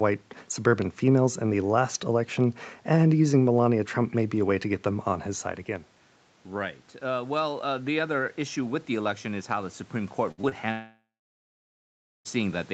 white suburban females in the last election, and using Melania Trump may be a way to get them on his side again again. Right. Uh, well, uh, the other issue with the election is how the Supreme Court would handle seeing that they are